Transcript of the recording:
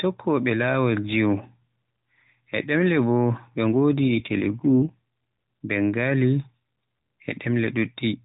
tokkoɓe laawon jew. E ɗemle bo ɓe ngodi Telugu, Bengali, e ɗemle ɗuɗɗi.